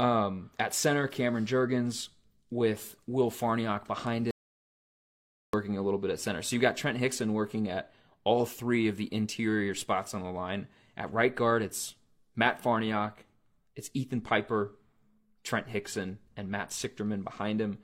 Um, at center, Cameron Jurgens with Will Farniok behind working a little bit at center. So you got Trent Hixson working at all three of the interior spots on the line. At right guard, it's Matt Farniok, it's Ethan Piper, Trent Hixson, and Matt Sichterman behind him.